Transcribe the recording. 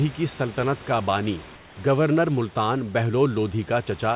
کی سلطنت کا بانی گورنر ملتان بہلول لودھی کا چچا